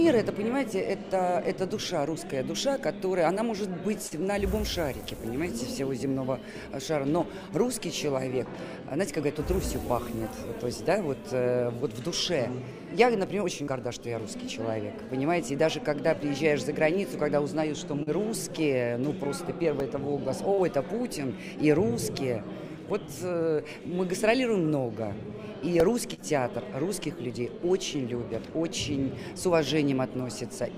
мир, это, понимаете, это, это душа, русская душа, которая, она может быть на любом шарике, понимаете, всего земного э, шара. Но русский человек, э, знаете, как говорят, тут Русью пахнет, то есть, да, вот, э, вот в душе. Я, например, очень горда, что я русский человек, понимаете, и даже когда приезжаешь за границу, когда узнают, что мы русские, ну, просто первый это возглас, о, это Путин, и русские – вот э, мы гастролируем много. И русский театр, русских людей очень любят, очень с уважением относятся,